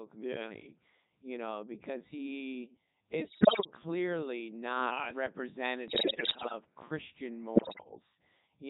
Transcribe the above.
community, yeah. you know, because he is so clearly not, not. representative yeah. of Christian morals, you